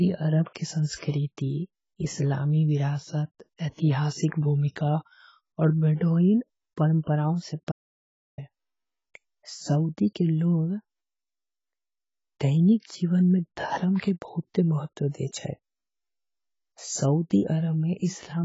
अरब के संस्कृति इस्लामी विरासत। ऐतिहासिक भूमिका से प्रभावित सऊदी। के लोग दैनिक जीवन में बहुते महत्व देय छे। सऊदी अरब में इस्लाम